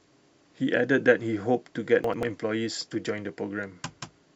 he added that he hoped to get more employees to join the programme